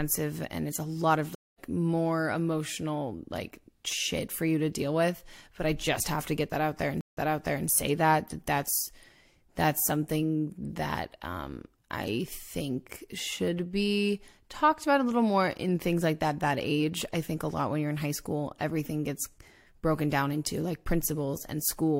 expensive and it's a lot of like more emotional like shit for you to deal with. But I just have to get that out there and say that that that's that's something that um, I think should be talked about a little more in things like that, that age. I think a lot when you're in high school, everything gets broken down into like principles and school